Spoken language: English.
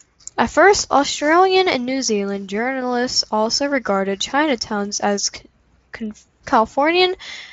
At first, Australian and New Zealand journalists also regarded Chinatowns as Californian